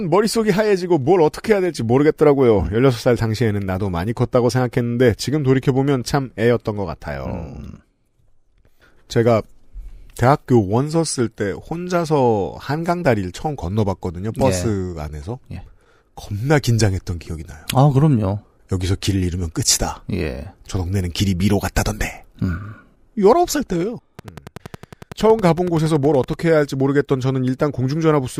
머릿속이 하얘지고 뭘 어떻게 해야 될지 모르겠더라고요. 16살 당시에는 나도 많이 컸다고 생각했는데 지금 돌이켜보면 참 애였던 것 같아요. 음. 제가 대학교 원서 쓸 때 혼자서 한강 다리를 처음 건너봤거든요. 예. 버스 예. 안에서. 예. 겁나 긴장했던 기억이 나요. 아, 그럼요. 여기서 길을 잃으면 끝이다. 예. 저 동네는 길이 미로 같다던데. 음. 19살 때예요. 처음 가본 곳에서 뭘 어떻게 해야 할지 모르겠던 저는 일단 공중전화 부스로